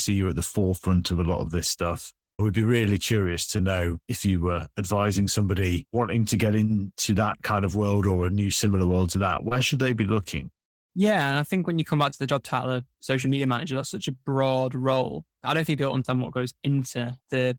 you're at the forefront of a lot of this stuff. I would be really curious to know if you were advising somebody wanting to get into that kind of world or a new similar world to that, where should they be looking? Yeah. And I think when you come back to the job title of social media manager, that's such a broad role. I don't think people understand what goes into the